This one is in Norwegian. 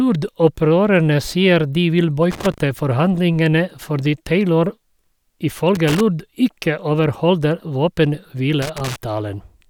LURD-opprørerne sier de vil boikotte forhandlingene fordi Taylor ifølge LURD ikke overholder våpenhvileavtalen.